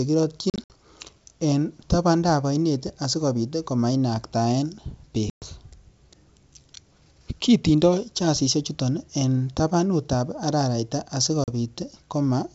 kirotyin en tabandab oinet asikobit komainaktaen beek. Kitindo jazishek chuton en tabandab araraita asikobit